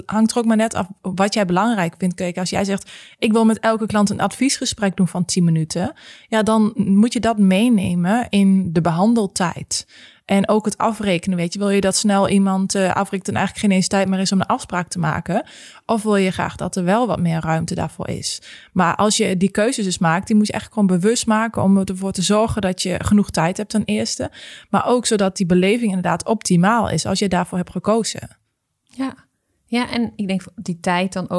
hangt er ook maar net af wat jij belangrijk vindt. Kijk, als jij zegt ik wil met elke klant een adviesgesprek doen van 10 minuten. Ja, dan moet je dat meenemen in de behandeltijd. En ook het afrekenen, weet je, wil je dat snel iemand uh, eh, dan en eigenlijk geen eens tijd meer is om een afspraak te maken? Of wil je graag dat er wel wat meer ruimte daarvoor is? Maar als je die keuzes dus maakt, die moet je echt gewoon bewust maken om ervoor te zorgen dat je genoeg tijd hebt ten eerste. Maar ook zodat die beleving inderdaad optimaal is als je daarvoor hebt gekozen. Ja, ja en ik denk die tijd dan